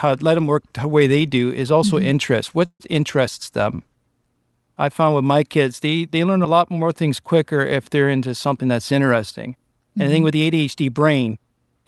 how let them work the way they do is also mm-hmm. interest. What interests them? I found with my kids, they, they learn a lot more things quicker if they're into something that's interesting. And I think mm-hmm. with the ADHD brain,